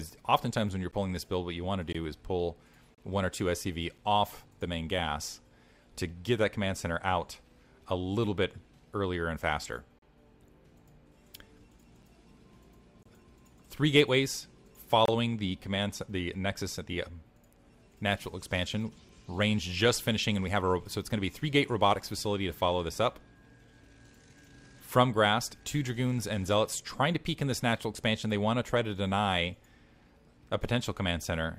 oftentimes when you're pulling this build, what you want to do is pull one or two SCV off the main gas to get that command center out a little bit earlier and faster. Three gateways following the command, the nexus at the um, natural expansion range just finishing, and we have a so it's going to be three gate robotics facility to follow this up. From Grast, two dragoons and zealots trying to peek in this natural expansion. They want to try to deny a potential command center